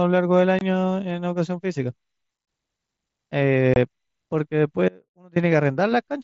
a lo largo del año en educación física, eh, porque después tiene que arrendar las canchas